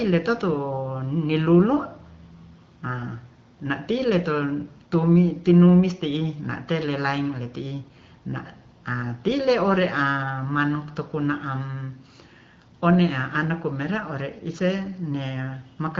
tu ni'lulu a na'tileto tumi tinumis ti'i na'telelaeng ti'i na'a tile ore'a manuk tukuna'am one'a anakumera ore'ise ne